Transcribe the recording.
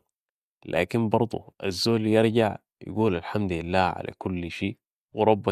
لكن برضو الزول برجع يقول الحمد لله علي كل شي وربك